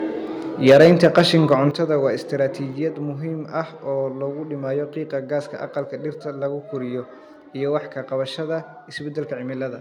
Yaraynta qashinka cuntada waa istaraatijiyad muhiim ah oo lagu dhimayo qiiqa gaaska aqalka dhirta lagu koriyo iyo wax ka qabashada isbeddelka cimilada.